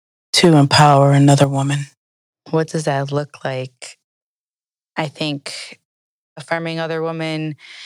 to empower another woman? What does that look like? I think affirming other women,